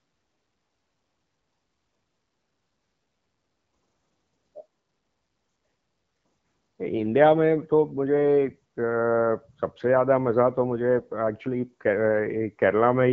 India में तो मुझे अ, सबसे ज्यादा मजा तो मुझे एक्चुअली के, केरला में